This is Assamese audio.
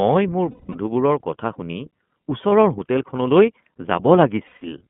মই মোৰ বন্ধুবোৰৰ কথা শুনি ওচৰৰ হোটেলখনলৈ যাব লাগিছিল (আলহী)